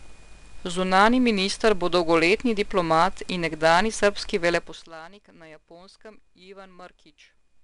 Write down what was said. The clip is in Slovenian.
Zunanji minister bo dolgoletni diplomat in nekdanji srbski veleposlanik na Japonskem Ivan Mrkić.